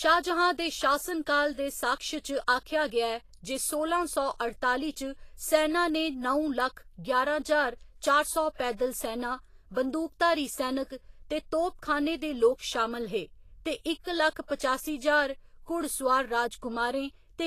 शाहजहां दे शासनकाल दे साक्ष्य च आखेआ गेआ ऐ जे सोलां सौ अठताली च सैना च नौ लक्ख ञारां ज्हार चार सौ पैद्दल सैना, बंदूकधारी सैनक, ते तोपखाने दे लोक शामल हे, ते इक लक्ख पचासी ज्हार घुड़सोआर राजकुमारें ते